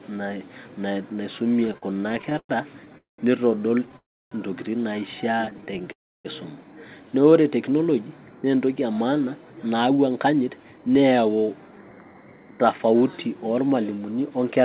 naisumie kuna kerra nitodolintokitin naishiaa tenkisuma. Neeku ore teknoloji naa entoki emaana nayau enkanyit, neyau tofauti ormalimuni onkerra